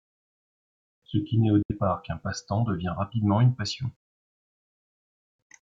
Ce qui n'est au départ qu'un passe-temps devient rapidement une passion.